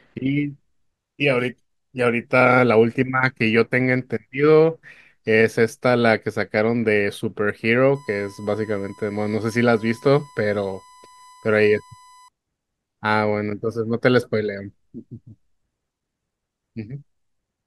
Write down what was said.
Y, y ahorita, y ahorita la última que yo tenga entendido es esta, la que sacaron de Super Hero, que es básicamente, bueno, no sé si la has visto, pero, pero ahí es. Ah, bueno, entonces no te la spoileo. Ujú,